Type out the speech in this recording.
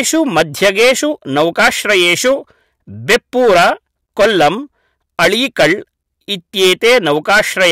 मध्यगेषु नौकाश्रयेषु बेप्पूर्, कोल्लम्, अळीकल् इत्येते नौकाश्रयाः